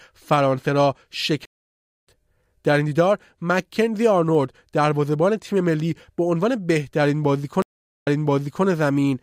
فرانسه را شکست در این دیدار مکنزی آرنولد دروازهبان تیم ملی به عنوان بهترین بازیکن زمین